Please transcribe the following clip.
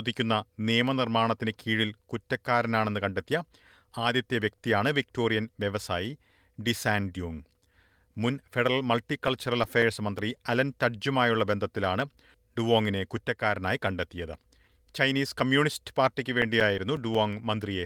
നിരോധിക്കുന്ന നിയമനിർമ്മാണത്തിന് കീഴിൽ കുറ്റക്കാരനാണെന്ന് കണ്ടെത്തിയ ആദ്യത്തെ വ്യക്തിയാണ് വിക്ടോറിയൻ വ്യവസായി ഡിസാൻ ഡ്യൂങ് മുൻ ഫെഡറൽ മൾട്ടിക്കൾച്ചറൽ അഫയേഴ്സ് മന്ത്രി അലൻ ടഡ്ജുമായുള്ള ബന്ധത്തിലാണ് ഡുവോങ്ങിനെ കുറ്റക്കാരനായി കണ്ടെത്തിയത് ചൈനീസ് കമ്മ്യൂണിസ്റ്റ് പാർട്ടിക്ക് വേണ്ടിയായിരുന്നു ഡുവോങ് മന്ത്രിയെ